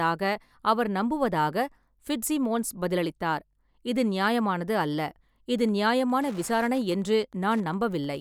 அவர் நம்புவதாக ஃபிட்ஸிமோன்ஸ் பதிலளித்தார்: "இது நியாயமானது அல்ல. இது நியாயமான விசாரணை என்று நான் நம்பவில்லை."